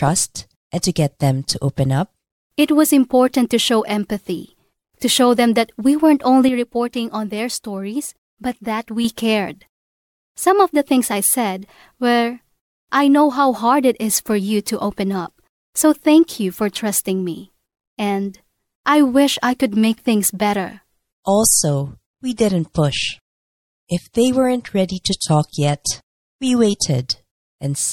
trust and to get them to open up? It was important to show empathy, to show them that we weren't only reporting on their stories, but that we cared. Some of the things I said were, I know how hard it is for you to open up, so thank you for trusting me. And I wish I could make things better. Also, we didn't push. If they weren't ready to talk yet, we waited and